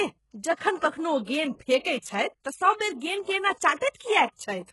एह, जखन कखनो ओ गेन फेकै छथि तँ सब बेर गेनकेँ एना चटैत किएक छथि?